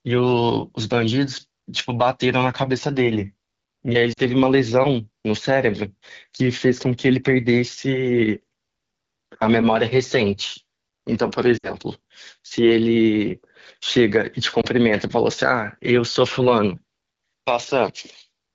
e o- os bandidos, tipo, bateram na cabeça dele. E aí ele teve uma lesão no cérebro que fez com que ele perdesse a memória recente. Então, por exemplo, se ele chega e te cumprimenta e fala assim, ah, eu sou fulano. passa